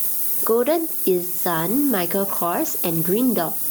Golden East Sun Michael Kors and Green Dot